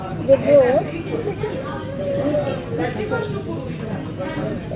De două ori? Dar ce faci tu cu